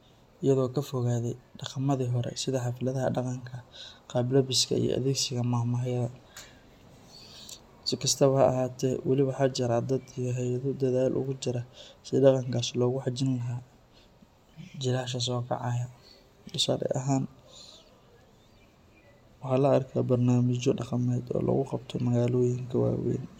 iyagoo ka fogaaday dhaqammadii hore sida xafladaha dhaqanka, qaab labiska, iyo adeegsiga maahmaahyada. Si kastaba ha ahaatee, weli waxaa jira dad iyo hay’ado dadaal ugu jira sidii dhaqankaas loogu xajin lahaa jiilasha soo kacaya. Tusaale ahaan, waxaa la arkaa barnaamijyo dhaqameed oo lagu qabto magaalooyinka waaweyn